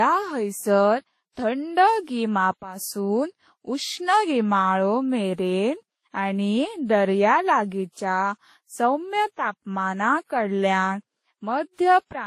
हायसार थंड गीमापासून उष्ण गीमाळो मरेन आनी दर्या लागिच्या सौम्य तापमान कडल्यान मध्य